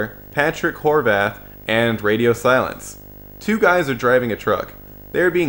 Patrick Horvath, and Radio Silence. Two guys are driving a truck. They are being